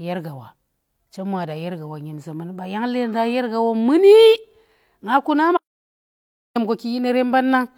yer gaawa. chem wa da yer gaawa nyemza mun ba, yang lenda yer gaawa muni, nga kuna chem gwa ki yine rem mban nang